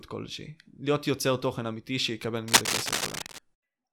כלשהי. להיות יוצר תוכן אמיתי שיקבל מזה כסף אולי.